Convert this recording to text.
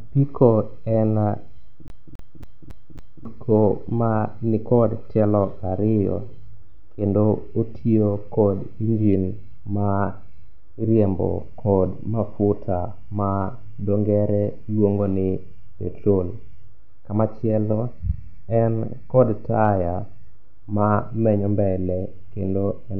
Apiko en nyamburko ma nikod tielo ariyo kendo otiyo kod engine ma iriembo kod mafuta ma dhongere luongo ni petrol. Kamachielo en kod taya mamenyo mbele kendo en